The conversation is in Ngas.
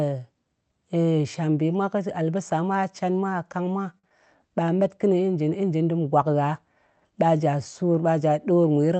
shambe mwa kɨ albasa mwa, gha can mwa, ɓa met kɨnɨ injin. Injɨn nyɨ gwak ngha, ɓa ja sur, ɓa ja ɗo mwiri,